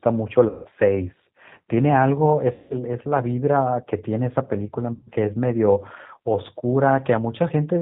mucho las seis. Tiene algo, es el, es la vibra que tiene esa película, no qué, es medio oscura, que a mucha gente